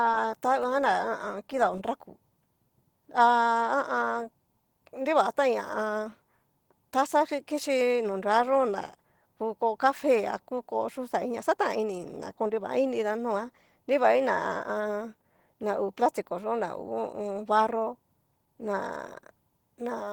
tanguan ná ha kidao nraku, ha ha a an nrivatain ha a an. taza kixhí no nruaxo ná, ku ko'o cafe a ku ko'o yuxa inia, xatan ini na konrivai nida noa, nrivai na ha a an. ta ngu plastico yó na ngu ho o on. barro, na na